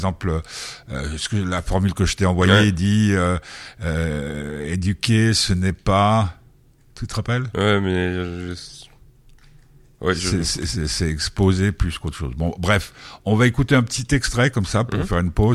exemple, euh, euh, la formule que je t'ai envoyée dit euh, euh, éduquer, ce n'est pas. Tu te rappelles Ouais, mais c'est exposé plus qu'autre chose. Bon, bref, on va écouter un petit extrait comme ça pour mhm. faire une pause